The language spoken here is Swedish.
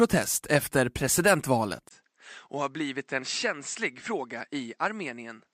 protest efter presidentvalet och har blivit en känslig fråga i Armenien.